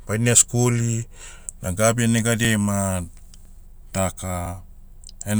baine skuli, na gabe negadiai ma, daka,